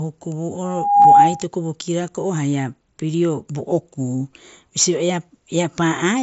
hukubuu'oro bo aitoko bo kirako'o haia pirio bo okuu. Bisio eap, eapaa'aeaa